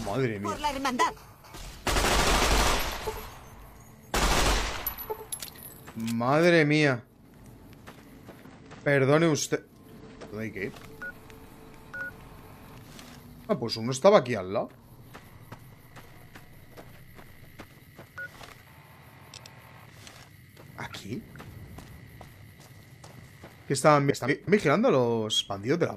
Madre mía. Por la hermandad. Madre mía. Perdone usted. ¿Dónde hay que ir? Ah, pues uno estaba aquí al lado. están, vigilando a los bandidos de la